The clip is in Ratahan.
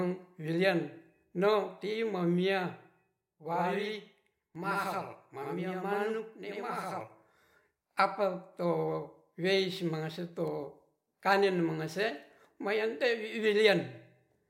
memang wilian no timamia wawi mahal mamia manuk ne mahal apelto meisi mangasi to kangen mangese mayan tewi willian,